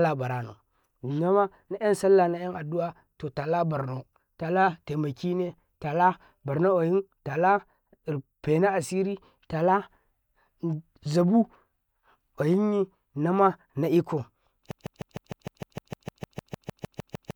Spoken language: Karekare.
baranau mimam na an sallana an adua to tala barno tala temukine tala barno ƙwayin tala rifeni asiri tala zabu ƙwayinye nama naikam natemaki